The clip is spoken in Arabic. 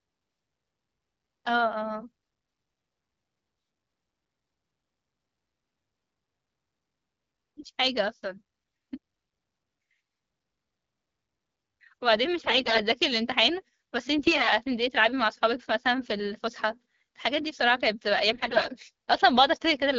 اه اه مش حاجة أصلا وبعدين مش حاجة أذاكر الامتحان بس انتي هتنزلي تلعبي مع صحابك في- مثلا في الفسحة الحاجات دي بصراحة كانت بتبقى أيام حلوة أوي أصلا بقعد أفتكر كده اللي